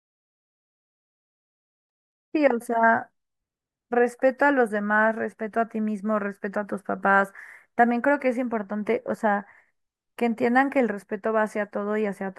Sí, o sea, respeto a los demás, respeto a ti mismo, respeto a tus papás. También creo que es importante, o sea, que entiendan que el respeto va hacia todo y hacia